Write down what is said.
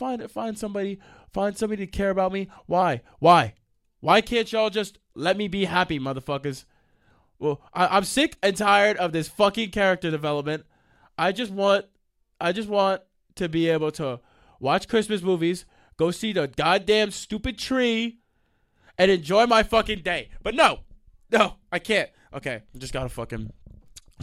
Find find somebody find somebody to care about me. Why? Why? Why can't y'all just let me be happy, motherfuckers? Well, I, am sick and tired of this fucking character development. I just want I just want to be able to watch Christmas movies, go see the goddamn stupid tree, and enjoy my fucking day. But no, no, I can't. Okay, I just gotta fucking